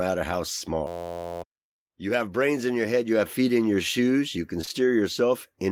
matter how small. You have brains in your head, you have feet in your shoes, you can steer yourself in